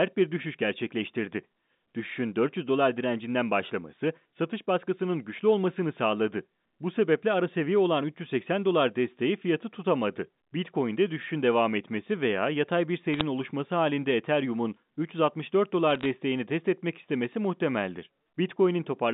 bir düşüş gerçekleştirdi. Düşüşün 400 dolar direncinden başlaması satış baskısının güçlü olmasını sağladı. Bu sebeple ara seviye olan 380 dolar desteği fiyatı tutamadı. Bitcoin'de düşüşün devam etmesi veya yatay bir serinin oluşması halinde Ethereum'un 364 dolar desteğini test etmek istemesi muhtemeldir. Bitcoin'in